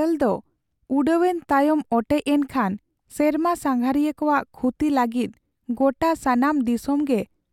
ᱫᱚ ᱩᱰᱟᱹᱣᱮᱱ ᱛᱟᱭᱚᱢ ᱚᱴᱮᱡ ᱮᱱ ᱠᱷᱟᱱ ᱥᱮᱨᱢᱟ ᱥᱟᱸᱜᱷᱟᱹᱨᱤᱭᱟᱹ ᱠᱚᱣᱟᱜ ᱠᱷᱩᱛᱤ ᱞᱟᱹᱜᱤᱫ ᱜᱚᱴᱟ ᱥᱟᱱᱟᱢ ᱫᱤᱥᱚᱢ ᱜᱮ